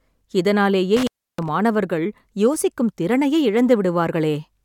இதனாலேயே மாணவர்கள் யோசிக்கும் திறனையே இழந்துவிடுவார்களே